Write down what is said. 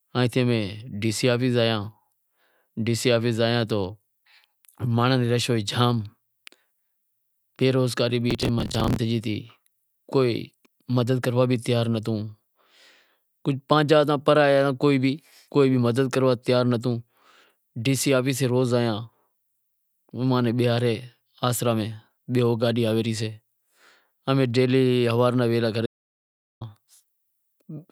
ائیں تھے امیں ڈی سی آفیس زایاں، ڈی سی آفیس زایاں تو مانڑاں ری رش ہوئے جام، بیروزگاری بھی جام تھے گئی ہتی، کوئی مدد کروا بھی تیار نتھو، پانجا تا پرایا کوئی مدد کرنڑ لا بھی تیار نتھو ڈی سی آفیس روز آواں، امیں بیہارے آسراں ماں کہ بیہو او گاڈی آوے رہی سے، امیں ہوارے ویہلا کرے